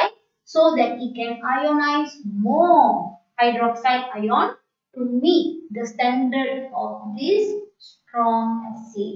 so that it can ionize more hydroxide ion to meet the standard of this strong acid.